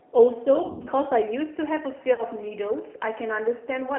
also because I used to have a fear of needles I can understand what